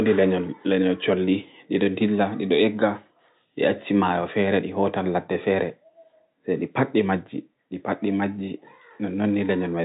wooɗi lenyo colli ɗiɗo ɗilla ɗiɗo egga ɗi acci maayo fere ɗi hootan laɗɗe fere se ɗi pat ɗi majji nonno ni lenyol mai